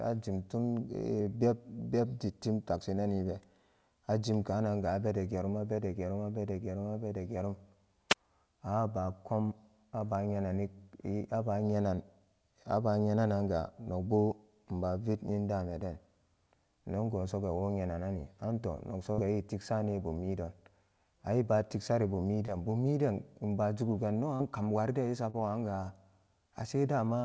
e-ajimtun beb beb dittim tukshinanibe ajimkananga abede geam abede gerum abede gerum abede gerum an aba kom aba nyenani e-ba nyenan abanyenananga nogbo inbu vit dameden innogosoga wora nyenanani anto nogsoga e tiksane bummidon an eba tiksan bummiden bummiden inba juguga inno an kam wuride esapo anga ase dama.